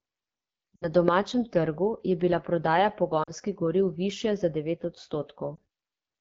domačem trgu je bila prodaja pogonskih goriv višja za devet odstotkov.